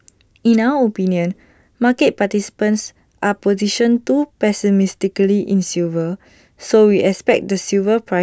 in our opinion market participants are positioned too pessimistically in silver so we expect the silver price